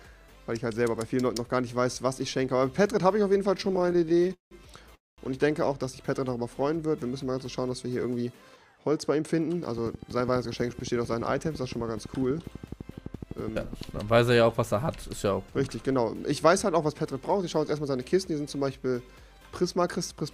Weil ich halt selber bei vielen Leuten noch gar nicht weiß, was ich schenke. Aber bei Petrit habe ich auf jeden Fall schon mal eine Idee. Und ich denke auch, dass sich Petra darüber freuen wird. Wir müssen mal so schauen, dass wir hier irgendwie Holz bei ihm finden. Also sein Weihnachtsgeschenk besteht aus seinen Items, das ist schon mal ganz cool. Ähm ja, dann weiß er ja auch, was er hat. Ist ja auch. Gut. Richtig, genau. Ich weiß halt auch, was Patrick braucht. Ich schaue jetzt erstmal seine Kisten. Die sind zum Beispiel Prisma